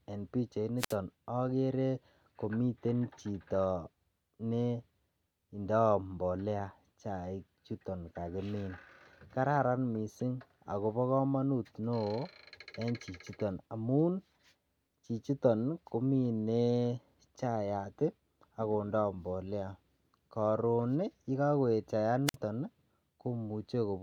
en pichait niton agere komiten chito ne indo mbolea chaik chuton kakimin. Kararan mising agobo kamanut neo en chichiton amun chichiton komine chaiyat agondo mbolea. Karun yekakoet chayaniton komuche kobut